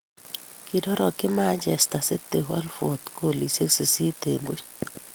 Kororokyi Manchester City Watford kolisiek sisit eng buch